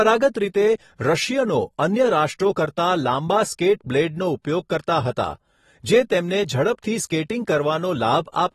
પરંપરાગત રીતે, રશિયનો અન્ય રાષ્ટ્રો કરતા લાંબા સ્કેટ બ્લેડનો ઉપયોગ કરતા હતા, જે તેમને ઝડપથી સ્કેટિંગ કરવાનો લાભ